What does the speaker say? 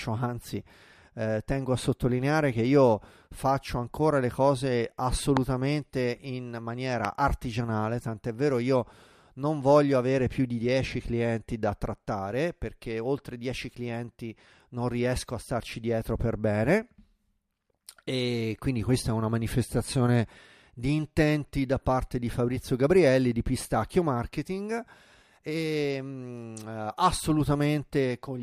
anzi eh, tengo a sottolineare che io faccio ancora le cose assolutamente in maniera artigianale, tant'è vero io non voglio avere più di 10 clienti da trattare perché oltre 10 clienti non riesco a starci dietro per bene e quindi questa è una manifestazione di intenti da parte di Fabrizio Gabrielli di Pistacchio Marketing e ehm, mh, assolutamente con gli